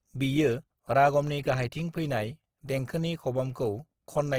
बियो रागमनि गाहायथिं फैनाय देंखोनि खबामखौ खननायनि